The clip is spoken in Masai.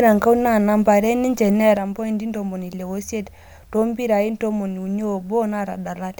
erankau naa namba are ninje neeta pointi 68 toompiri 31 naatafdalate